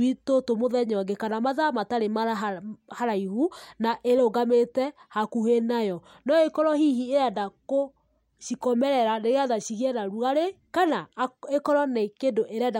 tũtũ mũthenya ũngĩ kana mathaa matarĩ haraihu na ĩrũgamĩte hakuhĩ nayo. No ĩkorwo hihi irenda gũcikomerera nĩ getha cigĩe na rugarĩ, kana, ĩkorwo nĩ kĩndũ ĩrenda